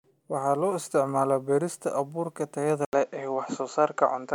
Waxa loo isticmaalaa beerista abuurka tayada leh ee wax soo saarka cuntada.